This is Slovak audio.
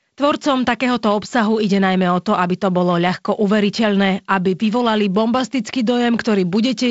Tvorcom takéhoto obsahu ide najmä o to, aby to bolo ľahko uveriteľné, aby vyvolali bombastický dojem, ktorý budete